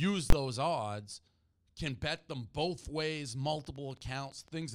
use those odds – can bet them both ways, multiple accounts, things